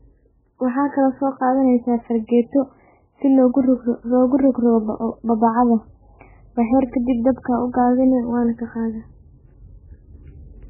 waxaa kalo so qaadaneysa fargeeto si logu rogroga babacada waxyar kadib dabka u gabini waana ka qaadi.